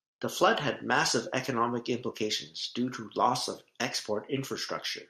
The flood had massive economic implications due to loss of export infrastructure.